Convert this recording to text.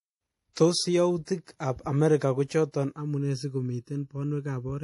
Tos youtik kap America ko choton amune si komiten banweekap